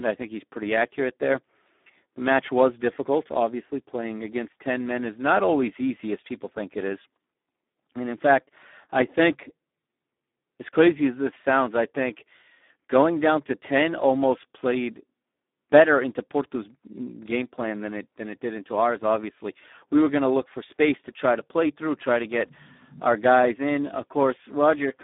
I think he's pretty accurate there. The match was difficult. Obviously, playing against ten men is not always easy as people think it is. And in fact, I think, as crazy as this sounds, I think going down to 10 almost played better into Porto's game plan than it than it did into ours. Obviously, we were going to look for space to try to play through, try to get our guys in. Of course, Roger